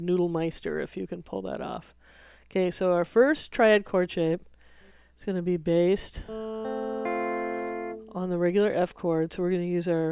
noodle meister if you can pull that off. Okay, so our first triad chord shape is going to be based on the regular F chord. So we're going to use our